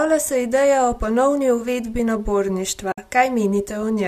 se ideja o ponovni uvedbi naborništva, kaj menite o